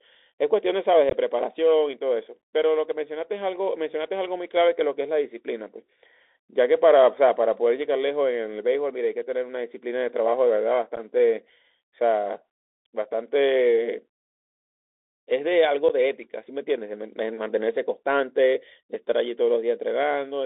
Es cuestión de, ¿sabes? De preparación y todo eso. Pero lo que mencionaste es algo, mencionaste es algo muy clave que lo que es la disciplina, pues. Ya que para, o sea, para poder llegar lejos en el béisbol, mira, hay que tener una disciplina de trabajo de verdad bastante, o sea, bastante, es de algo de ética, ¿sí me entiendes? De, man- de mantenerse constante, de estar allí todos los días entrenando